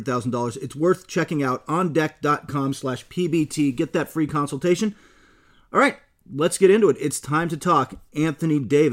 $100,000. It's worth checking out ondeck.com slash PBT. Get that free consultation. All right, let's get into it. It's time to talk Anthony Davis